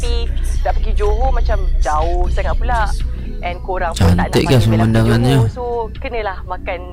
Tapi nak pergi Johor macam jauh sangat pula. And korang Cantik pun tak nak kan makan dekat Johor. So, kenalah makan,